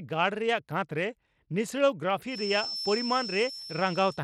ᱜᱟᱲ ᱨᱮᱭᱟᱜ ᱠᱟᱸᱛᱨᱮ ᱱᱤᱥᱲᱟᱟᱹᱣ ᱜᱨᱟᱯᱷᱤ ᱨᱮᱭᱟᱜ ᱯᱚᱨᱤᱢᱟᱱ ᱨᱮ ᱨᱟᱹᱜᱟᱣ